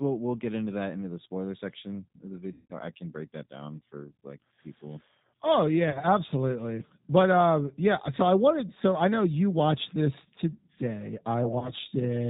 we'll we'll get into that into the spoiler section of the video. I can break that down for like people. Oh yeah, absolutely. But uh, yeah, so I wanted, so I know you watched this today. I watched it.